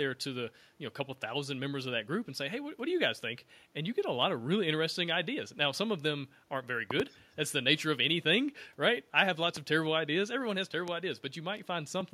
there to the you know couple thousand members of that group, and say, "Hey, what, what do you guys think?" And you get a lot of really interesting ideas. Now, some of them aren't very good. That's the nature of anything, right? I have lots of terrible ideas. Everyone has terrible ideas, but you might find something